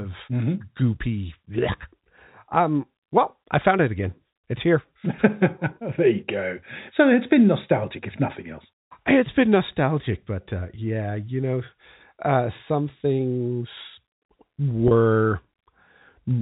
of mm-hmm. goopy. Blech. Um, well, I found it again. It's here. there you go. So it's been nostalgic, if nothing else. It's been nostalgic, but uh, yeah, you know, uh, some things were